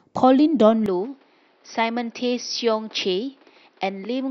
Pauline Dawn Loh Simon Tay Seong Chee and Lim